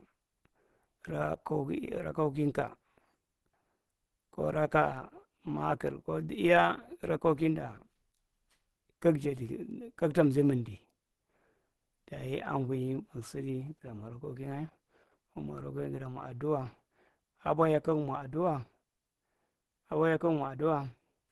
gaa’rok rakokinka ko raka’a maakir ko iyaa rokikin da kiajedikigtamzii mindi dayi amvwi’i migsudi gidda ma rakoki’nyae mugmwa rakoki guda’mwa aduwa abwohiya kugmwa aduwa abwohiya kug’mwa aduwa